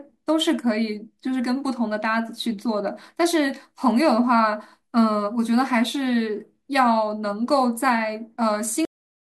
都是可以，就是跟不同的搭子去做的。但是朋友的话，呃，我觉得还是要能够在呃心